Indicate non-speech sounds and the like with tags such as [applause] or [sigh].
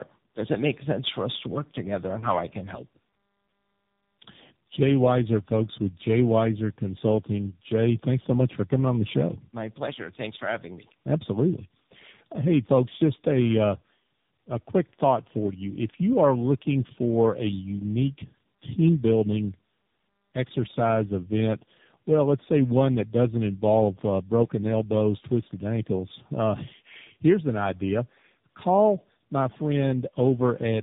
Does it make sense for us to work together and how I can help? Jay Weiser, folks, with Jay Weiser Consulting. Jay, thanks so much for coming on the show. My pleasure. Thanks for having me. Absolutely. Uh, hey, folks, just a uh, a quick thought for you. If you are looking for a unique team building exercise event, well, let's say one that doesn't involve uh, broken elbows, twisted ankles. Uh, [laughs] here's an idea: call my friend over at